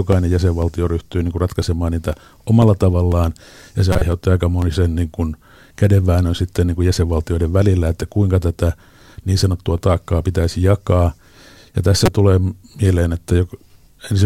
jokainen jäsenvaltio ryhtyy niin kuin ratkaisemaan niitä omalla tavallaan, ja se aiheuttaa aika monisen niin kuin kädenväännön sitten niin kuin jäsenvaltioiden välillä, että kuinka tätä niin sanottua taakkaa pitäisi jakaa. Ja tässä tulee mieleen, että